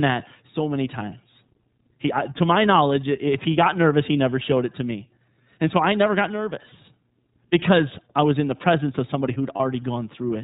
that so many times. He, I, to my knowledge, if he got nervous, he never showed it to me. And so I never got nervous because I was in the presence of somebody who'd already gone through